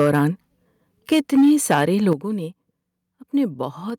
دوران کتنے سارے لوگوں نے اپنے بہت